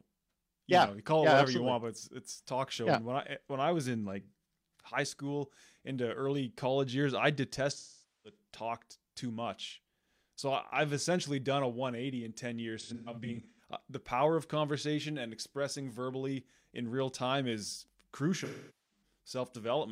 yeah. Know, you call it yeah, whatever absolutely. you want, but it's it's talk show. Yeah. And when I when I was in like high school into early college years, I detested that talked too much. So I've essentially done a 180 in 10 years to now being uh, the power of conversation and expressing verbally in real time is crucial self development.